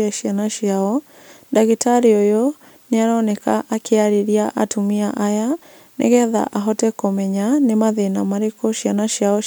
ciana ciao. Ndagĩtarĩ ũyũ, nĩaroneka akĩarĩria atumia aya, nĩgetha ahote kũmenya nĩ mathĩna marĩkũ ciana ciao